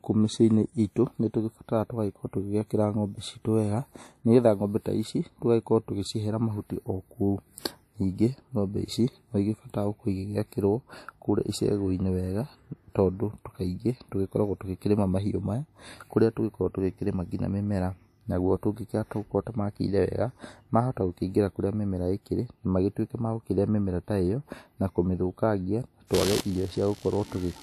mĩciĩ-inĩ iitũ, nĩtũbataraga tũgagĩkorwo tũgĩgĩakĩra ng'ombe ciitũ wega, nĩgetha ng'ombe ta ici, tũgagĩkorwo tũgĩcihera mahuti o kũu, nĩngĩ ng'ombe ici, no igĩbataraga gũkorwo igĩgĩakĩrwo kũrĩa iceegũ inĩ wega, tondũ kaingĩ tũgĩkoragwo tũgĩkĩrĩma mahiũ maya, kũrĩa tũgĩkoragwo tũgĩkĩrĩma nginya mĩmera, naguo tũngĩkĩaga tũkorwo tũmakĩire wega, mahota o gũkĩingĩra kũrĩa mĩmera ĩkĩrĩ, na magĩtuĩke ma gũkĩrĩa mĩmera ta ĩyo, na kũmĩthũkangia, twage irio ciagũkorwo